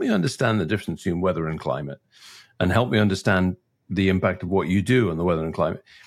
me understand the difference between weather and climate and help me understand the impact of what you do on the weather and climate.